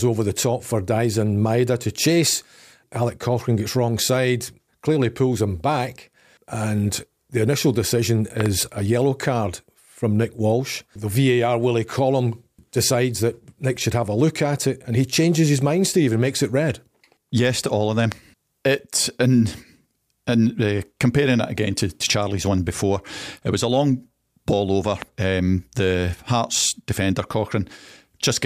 over the top for Daizen Maeda to chase. Alex Cochrane gets wrong side, clearly pulls him back. And the initial decision is a yellow card from Nick Walsh. The VAR Willie Collum decides that Nick should have a look at it and he changes his mind, Steve, and makes it red. Yes to all of them. It and and uh, comparing it again to, to, Charlie's one before, it was a long ball over. Um, the Hearts defender, Cochrane, just